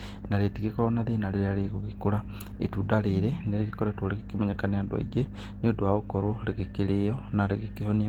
na rĩtigĩkoragwo na thĩna rĩrĩa rĩgũgĩkũra itunda rĩrĩ nĩ rĩgĩkoretwo rĩkĩmenyeka nĩ andũ aingĩ nĩ ũndũ wa gũkorwo rĩkĩrĩo na rĩgĩkĩhonia